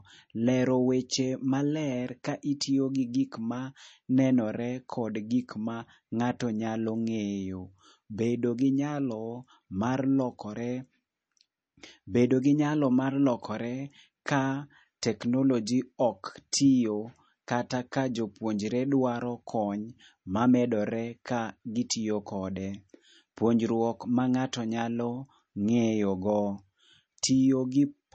lero weche maler ka itiyo gi gik manenore, kod gik ma ngáto nyalo ngéyo. Bedo gi nyalo mar lokore bedo gi nyalo mar lokore ka technology ok tiyo, kata ka jopuonjore dwaro kony mamedore ka gitiyo kode. Puonjruok ma ngáto nyalo ngéyogo. Tiyo gi.